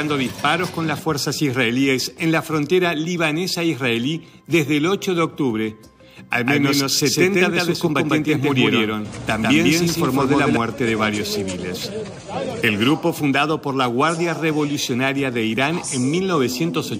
disparos con las fuerzas israelíes en la frontera libanesa-israelí desde el 8 de octubre Al menos 70 de sus combatientes murieron. También se informó de la muerte de varios civiles. El grupo fundado por la Guardia Revolucionaria de Irán en 1982